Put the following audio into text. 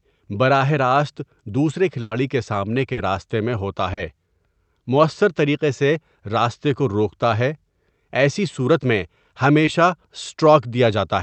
براہ راست دوسرے کھلاڑی کے سامنے کے راستے میں ہوتا ہے، مؤثر طریقے سے راستے کو روکتا ہے، ایسی صورت میں ہمیشہ اسٹروک دیا جاتا